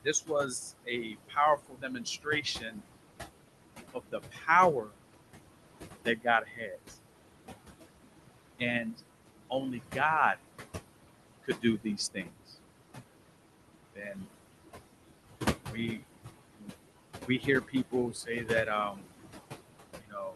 this was a powerful demonstration of the power that God has. And only God could do these things. And we we hear people say that um you know,